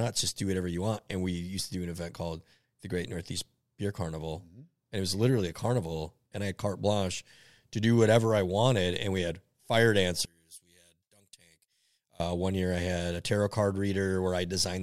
nuts, just do whatever you want. And we used to do an event called the Great Northeast Beer Carnival. Mm-hmm. And it was literally a carnival, and I had carte blanche to do whatever I wanted. And we had fire dancers, we had dunk tank. Uh, one year I had a tarot card reader where I designed